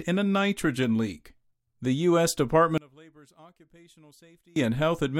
in a nitrogen leak. The U.S. Department of Labor's Occupational Safety and Health